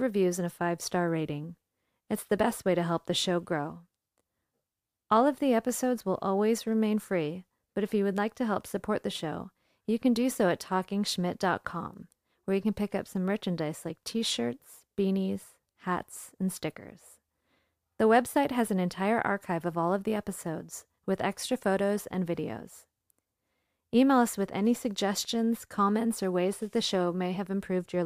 reviews and a five star rating. It's the best way to help the show grow. All of the episodes will always remain free, but if you would like to help support the show, you can do so at talkingschmidt.com, where you can pick up some merchandise like t shirts, beanies, hats, and stickers. The website has an entire archive of all of the episodes with extra photos and videos. Email us with any suggestions, comments, or ways that the show may have improved your